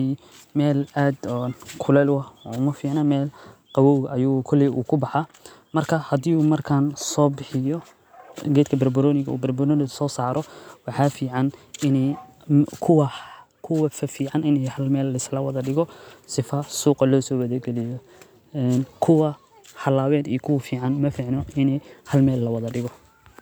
meel ukulele oo koley meel qawoow ayu kubaxa, marka gedka barbaroni uu keno waxa muhiim ah inii kuwa fifican mel fican lageyo sifa suqa logeyo, kuwa xunun iyo kuwa fican maficno inii hal meel ah lawada digo.